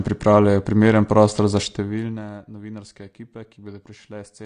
pripravljajo primeren prostor za številne novinarske ekipe, ki bodo prišle s